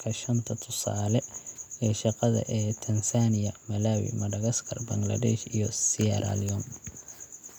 shanta tusaale ee shaqada ee Tansaaniya, Malawi, Madagascar, Bangladesh, iyo Sierra Leone.